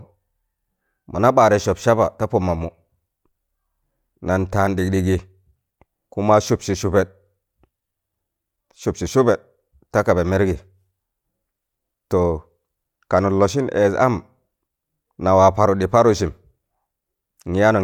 mọna ɓaɗẹ sọp saba ta pọ mamụ nan taan ɗigɗịgị kuma sụpsị sụubẹẹt sụpsi sụụụbẹẹt takaba mẹrgi to kanụn lọsịn ẹẹz am nawa parụɗị-parụdsịm ngị yaanụ